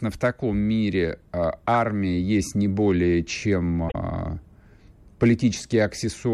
в таком мире а, армия есть не более чем а, политический аксессуар,